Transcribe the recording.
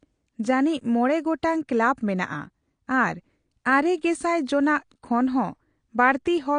ᱡᱟᱹᱱᱤᱡ ᱢᱚᱲᱮ ᱜᱚᱴᱟᱝ ᱠᱞᱟᱵ ᱢᱮᱱᱟᱜᱼᱟ ᱟᱨ ᱟᱨᱮ ᱜᱮᱥᱟᱭ ᱡᱚᱱᱟ ᱠᱷᱚᱱ ᱦᱚᱸ ᱵᱟᱹᱲᱛᱤ ᱦᱚᱲ